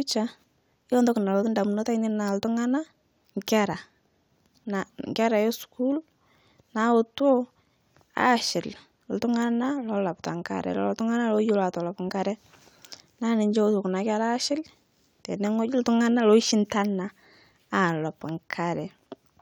picha naa yiolo entoki nalotu indamunt ainei naa iltung'anak, inkera inkera esukuul naaetuo aashil iltung'anak loolopita inkare lolo tung'anak looyolo aatolop ikare naa ninche eetuo kuna kera aashil tene weji iltung'anak loishindana aalop inkare.